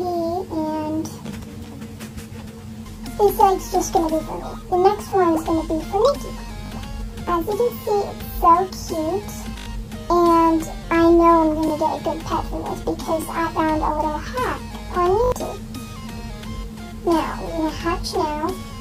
VIP and this egg's just going to be for me. The next one is going to be for Nikki. As you can see, it's so cute and I know I'm going to get a good pet from this because I found a little hack on YouTube. Now, we're going to hatch now.